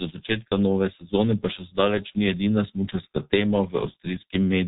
do začetka nove sezone pa še zdaleč ni edina smučarska tema v avstrijskim